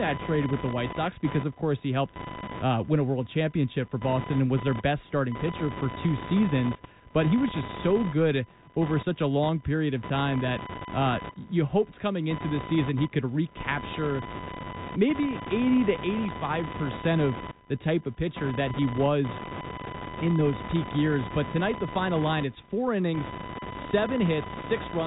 that trade with the White Sox because, of course, he helped. Uh, win a world championship for Boston and was their best starting pitcher for two seasons. But he was just so good over such a long period of time that uh, you hoped coming into this season he could recapture maybe 80 to 85% of the type of pitcher that he was in those peak years. But tonight, the final line it's four innings, seven hits, six runs,